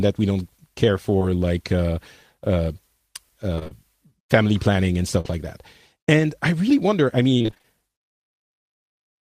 that we don't care for, like uh, uh, uh, family planning and stuff like that. And I really wonder. I mean,